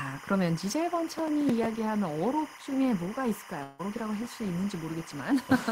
그러면 지젤 번천이 이야기하 어록 중에 뭐가 있을까요? 어록이라고 할 수 있는지 모르겠지만